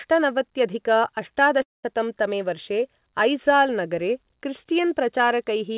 अष्टनवत्यधिक अष्टादशशतं तमे वर्षे ऐज़ाल् नगरे क्रिस्टियन् प्रचारकैः